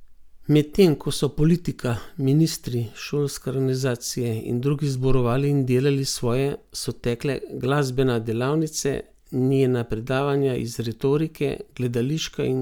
Medtem ko so politika, ministri, šolske organizacije in drugi zborovali in delali svoje, so tekle glasbena delavnice, njena predavanja iz retorike, gledališka in